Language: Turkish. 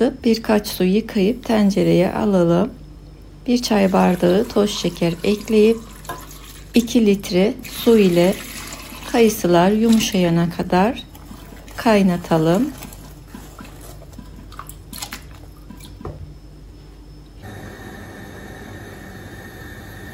birkaç su yıkayıp tencereye alalım. 1 çay bardağı toz şeker ekleyip 2 litre su ile kayısılar yumuşayana kadar kaynatalım.